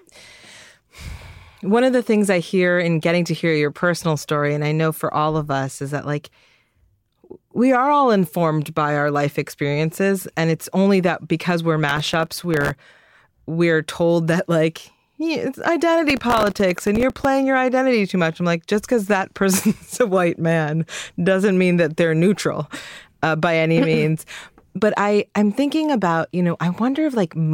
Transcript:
one of the things I hear in getting to hear your personal story, and I know for all of us, is that like we are all informed by our life experiences, and it's only that because we're mashups, we're we're told that like it's identity politics and you're playing your identity too much. I'm like, just because that person's a white man doesn't mean that they're neutral uh, by any means. but I, I'm thinking about, you know, I wonder if like